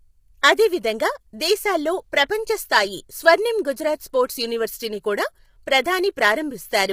అదేవిధంగా దేశాల్లో ప్రపంచస్థాయి స్వర్ణిమ్ గుజరాత్ స్పోర్ట్స్ యూనివర్సిటీని కూడా ప్రధాని ప్రారంభిస్తారు.